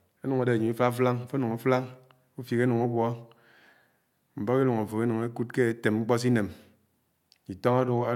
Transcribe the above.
Ànúng ade ajẽm ifáflang afó énúng ùfik añúng àguó mbọhọ ilúng afó énúng ekúd ké, atém mkpó siném. Ìtóng